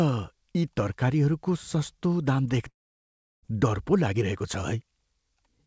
यी तरकारीहरूको सस्तो दाम देख्ता डर पो लागिरहेको छ है।